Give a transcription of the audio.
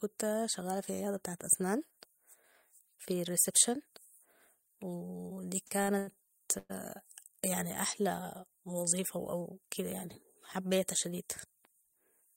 كنتا شغالة في عيادة بتاعت أسنان في ودي كانت يعني أحلى وظيفة أو كده يعني حبيتها شديدة